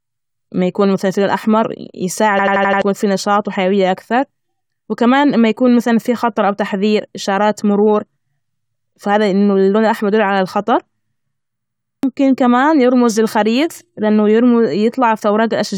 أما يكون الأحمر يساعد يكون في نشاط وحيوية أكثر، وكمان لما يكون مثلا في خطر أو تحذير إشارات مرور. فهذا أنه اللون الأحمر، يدل على الخطر. ممكن كمان يرمز للخريف لأنه يرم- يطلع في أوراج